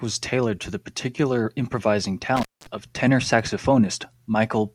was tailored to the particular improvising talents of tenor saxophonist Michael